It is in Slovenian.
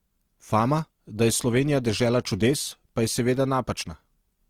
Fama, da je Slovenija dežela čudes, pa je seveda napačna.